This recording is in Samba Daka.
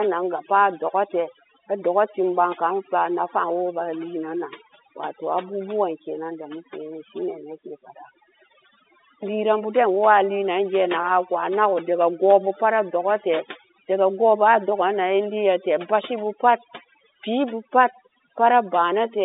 nan ga dee pat a dog ke ne tee a dog ke tim ba'an ka na nafa wo ba lin nan na wa toh habubu wan kenan da mukiyi shi ne na ke fada leren bu den wo ra len nan ge na ken ku a na ko dega goh bu pat a doke tee daga goh ba a dog kan nan e lee a tee basi bu pat, pee bu pat, pat a ba tee